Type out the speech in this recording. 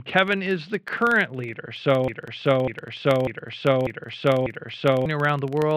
Kevin is the current leader. So around the world,